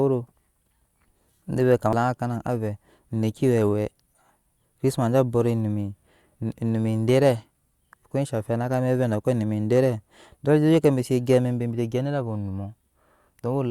we ro de vɛɛ gyeselan haka nan avɛɛ veɛ nekeowɛ chidtmas nyi bot enum dere kosha mɛk naka ze vɛɛ enum dere dukk gyepeet bisi gyep bi gyep nado omu gya ko we